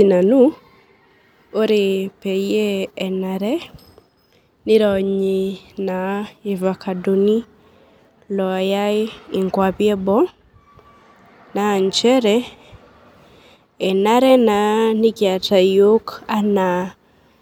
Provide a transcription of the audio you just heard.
sinanu ore peyie enare nironyi naa ivakadoni loyae inkuapi eboo naa nchere enare naa nikiata yiok anaa